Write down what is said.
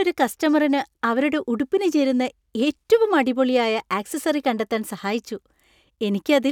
ഒരു കസ്റ്റമറിനു അവരുടെ ഉടുപ്പിനു ചേരുന്ന ഏറ്റവും അടിപൊളിയായ ആക്സസറി കണ്ടെത്താൻ സഹായിച്ചു, എനിക്ക് അതിൽ